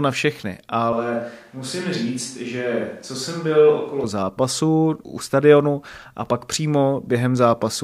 na všechny. Ale musím říct, že co jsem byl okolo zápasu u stadionu a pak přímo během zápasu,